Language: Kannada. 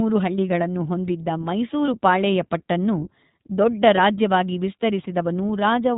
ಹಳ್ಳಿಗಳನ್ನು ಹೊಂದಿದ್ದ ಮೈಸೂರು ಪಾಳೆಯಪಟ್ಟನ್ನು ದೊಡ್ಡ ರಾಜ್ಯವಾಗಿ ವಿಸ್ತರಿಸಿದವನು